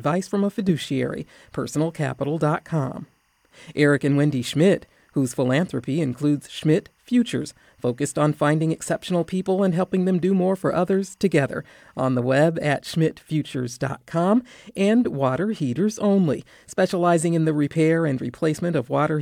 advice from a fiduciary. PersonalCapital.com. Eric and Wendy Schmidt, whose philanthropy includes Schmidt Futures, focused on finding exceptional people and helping them do more for others together, on the web at schmidtfutures.com, and Water Heaters Only, specializing in the repair and replacement of water